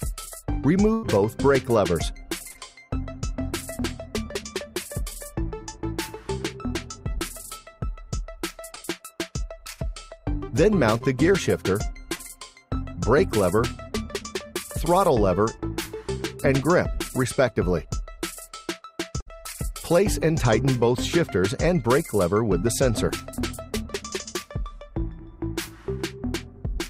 Remove both brake levers. Then mount the gear shifter, brake lever, throttle lever, and grip, respectively. Place and tighten both shifters and brake lever with the sensor.